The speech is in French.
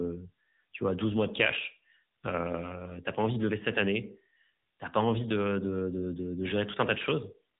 de, tu vois, 12 mois de cash. Euh, t'as pas envie de lever cette année. T'as pas envie de, gérer tout un tas de choses.